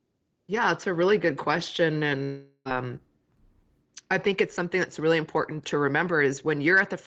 Yeah, it's a really good question and um, I think it's something that's really important to remember is when you're at the